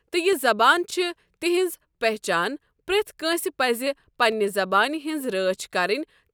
تہٕ یہِ زبان چھِ تہنٛز پہچان پرٮ۪تھ کٲنٛسہِ پزِ پننہِ زبانہِ ہٕنٛز رٲچھ کرٕنۍ